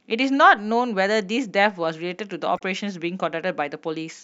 it is not known whether this death was related to the operations being conducted by the police